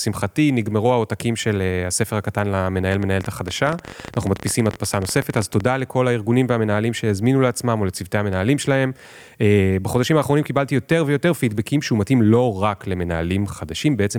לשמחתי, נגמרו העותקים של אה, הספר הקטן למנהל מנהלת החדשה. אנחנו מדפיסים הדפסה נוספת, אז תודה לכל הארגונים והמנהלים שהזמינו לעצמם או לצוותי המנהלים שלהם. אה, בחודשים האחרונים קיבלתי יותר ויותר פידבקים שהוא מתאים לא רק למנהלים חדשים, בעצם